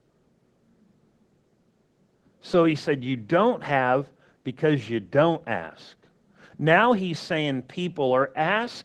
So he said, You don't have because you don't ask. Now he's saying people are asking